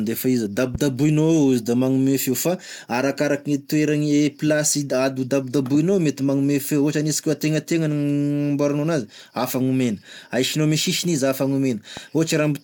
defa izy dabodabohinao eo izy da magnome feo fa arakaraky gne toeragne plasy ad- idabodabohanao mety magnome feo ohatry aniasika ategnategnany amboaranao anazy hafa gn'omeny aisinao ame sisiny izy hafa gn'omeny ohatry oe ramby